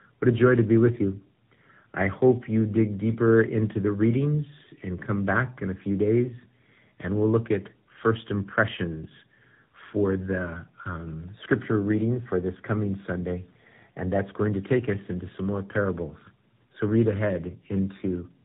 What a joy to be with you. I hope you dig deeper into the readings and come back in a few days, and we'll look at first impressions for the um, scripture reading for this coming Sunday and that's going to take us into some more parables. So read ahead into